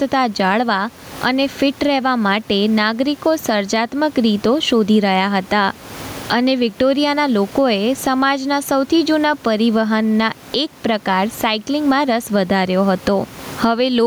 જાળવા અને ફિટ રહેવા માટે નાગરિકો સર્જાત્મક રીતો શોધી રહ્યા હતા અને વિક્ટોરિયાના લોકોએ સમાજના સૌથી જૂના પરિવહનના એક પ્રકાર સાયકલિંગમાં રસ વધાર્યો હતો હવે